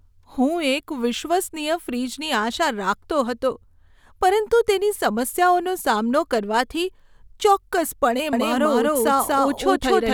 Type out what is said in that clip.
હું એક વિશ્વસનીય ફ્રિજની આશા રાખતો હતો, પરંતુ તેની સમસ્યાઓનો સામનો કરવાથી ચોક્કસપણે મારો ઉત્સાહ ઓછો થઈ